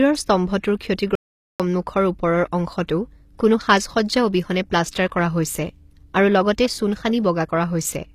স্তম্ভটোৰ ক্ষতিগ্ৰস্ত সন্মুখৰ ওপৰৰ অংশটো কোনো সাজসজ্জা অবিহনে প্লাষ্টাৰ কৰা হৈছে আৰু লগতে চূণ সানি বগা কৰা হৈছে।